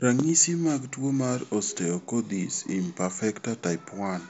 Ranyisi mag tuwo mar OsteoKodhiis imperfecta type I